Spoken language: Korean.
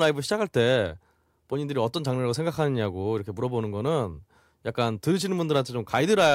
라이브 시작할 때 본인들이 어떤 장르라고 생각하느냐고 이렇게 물어보는 거는 약간 들으시는 분들한테 좀 가이드라인을